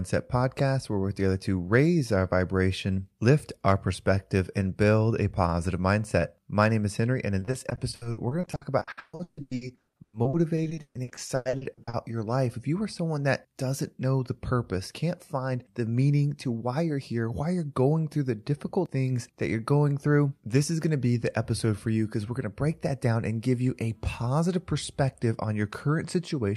Mindset Podcast, where we're together to raise our vibration, lift our perspective, and build a positive mindset. My name is Henry, and in this episode, we're going to talk about how to be motivated and excited about your life. If you are someone that doesn't know the purpose, can't find the meaning to why you're here, why you're going through the difficult things that you're going through, this is going to be the episode for you because we're going to break that down and give you a positive perspective on your current situation